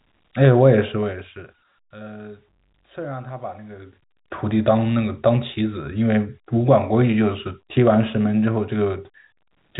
哎，我也是，我也是。呃，虽然他把那个徒弟当那个当棋子，因为武馆规矩就是踢完石门之后，这个这